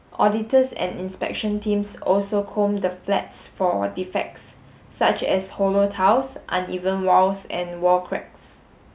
auditors and inspection teams also comb the flats for defects such as hollow tiles uneven walls and wall cracks